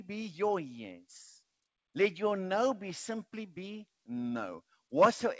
be your yes. Let your no be simply be no. Whatsoever